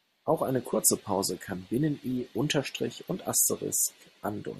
Auch eine kurze Pause kann Binnen-I, Unterstrich und Asterisk andeuten.